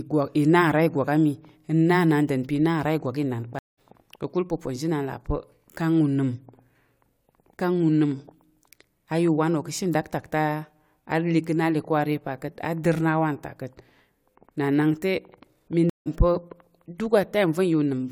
igwak i nra igwak ami nna̱ndər na pa̱ i na nra igwak inan pa̱ ka̱kul pa̱ uponzhinan là pa̱ kang unəm kang unəm aya uwan wo kashi ndak tak te ale kang a re kware pa kat a dir na wan ta ka̱t na nak te mi pa duk a təm va̱ unəm